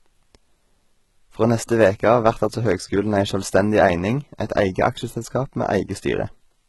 Frå neste veke av vert altså høgskulen ei sjølvstendig eining, eit eige aksjeselskap med eige styre.